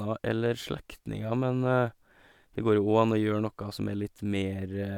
eller slektninger, men det går jo óg an å gjøre noe som er litt mer...